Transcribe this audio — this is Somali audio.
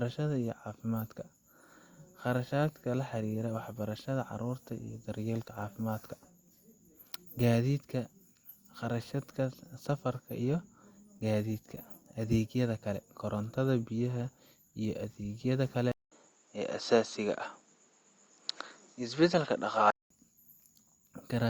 Waxbarashada iyo Caafimaadka: Kharashaadka la xiriira waxbarashada carruurta iyo daryeelka caafimaadka. Gaadiidka: Kharashaadka safarka iyo gaadiidka. Adeegyada kale: Korontada, biyaha, iyo adeegyada kale ee aasaasiga ah. Isbeddelada Dhaqaale